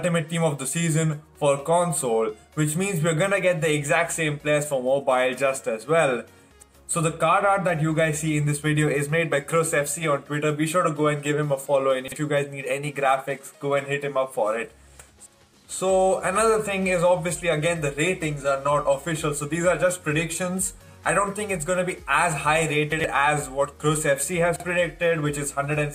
ultimate team of the season for console, which means we're gonna get the exact same players for mobile just as well. So the card art that you guys see in this video is made by Cruss FC on Twitter. Be sure to go and give him a follow and if you guys need any graphics, go and hit him up for it. So another thing is obviously again the ratings are not official. So these are just predictions. I don't think it's going to be as high rated as what Cruss FC has predicted which is 107,